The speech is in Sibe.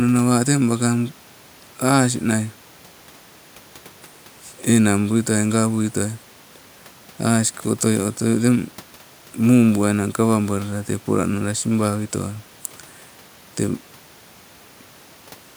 nau teng waking asinai, enang buitowai gawuitowai asi koo otoiotoi eng muu buwainang